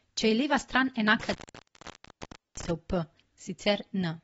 Če je leva strani enaka zapisal p, sicer n.